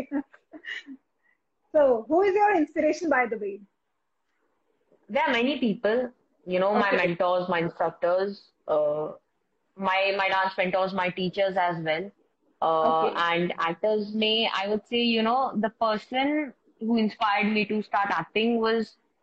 पे so who is your inspiration by the way there are many people you know okay. my mentors my instructors uh, my my dance mentors my teachers as well uh, okay. And actors may, I would say, you know, the person who inspired me to start acting was